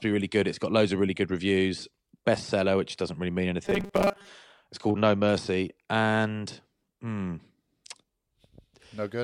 be really good. It's got loads of really good reviews, bestseller, which doesn't really mean anything, but it's called No Mercy, and hmm. no good.